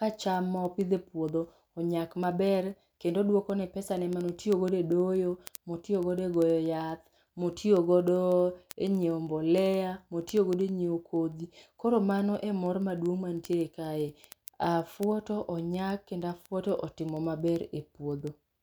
ka cham mopidho epuodho onyak maber kendo duokone pesa ne mane otiyo go edoyo, otiyo godo e goyo yath, motiyo godo e nyieo mbolea, miotiyo godo enyiewo kodhi. Koro magi e mor maduong' man tie kae. Afuoto onyak kendo afuoto otimo mabere puodho.